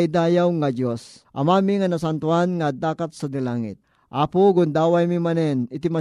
Madaydayaw nga Diyos. Amami nga nasantuan nga dakat sa dilangit. Apo, gundaway mi manen, iti